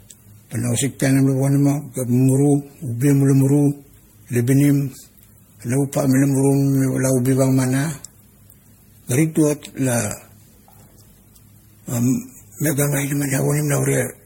Na usik pianam lo ponama, la mumuru, ubien ula muru oinim, navup pam mila murum im pala ubivang mana. Pa titot, la megama inamaniap onim na urie